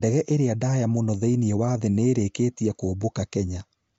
Ndege ĩrĩa ndaaya mũno thĩinĩ wa thĩ nĩ ĩĩrĩkĩtie kũmbũka Kenya